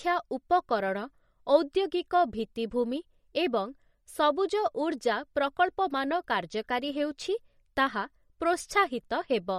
ଉପକରଣ, ଔଦ୍ୟୋଗିକ ଭିତ୍ତିଭୂମି ଏବଂ ସବୁଜ ଊର୍ଜ୍ଜା ପ୍ରକଳ୍ପମାନ କାର୍ଯ୍ୟକାରୀ ହେଉଛି ତାହା ପ୍ରୋତ୍ସାହିତ ହେବ ।